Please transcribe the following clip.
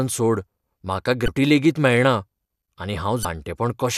सोड, म्हाका ग्रॅच्युटी लेगीत मेळना आनी हांव जाणटेपण कशें